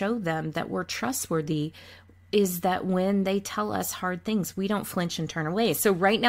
them that we're trustworthy is that when they tell us hard things, we don't flinch and turn away. So, right now,